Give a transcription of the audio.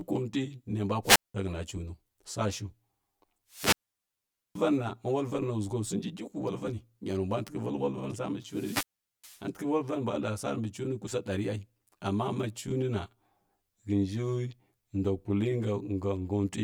kuntəghə nə mbwa həna cuno swashu walvan na ʒəgho swin kilvi walvani inya nə mbwa təghə wallan mbi təghə wəvanə ni mbwa ɗa sary mbi cuni kusa ɗari ai amma ma cunə na hənji ndwa kullə nga-nga ntwy